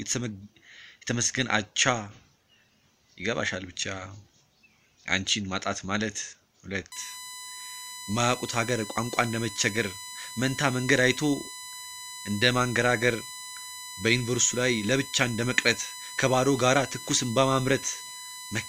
የተመስገን አቻ ይገባሻል ብቻ አንቺን ማጣት ማለት ሁለት ማያውቁት ሀገር ቋንቋ እንደመቸገር መንታ መንገድ አይቶ እንደ ማንገራገር በዩኒቨርስቱ ላይ ለብቻ እንደ መቅረት ከባዶ ጋራ ትኩስ እንባ ማምረት